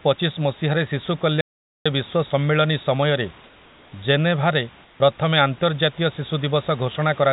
ମସିହାରେ ଶିଶୁ କଲ୍ୟାଣ ବିଶ୍ୱ ସମ୍ମିଳନୀ ସମୟରେ ଜେନେଭାରେ ପ୍ରଥମେ ଆନ୍ତର୍ଜାତୀୟ ଶିଶୁ ଦିବସ ଘୋଷଣା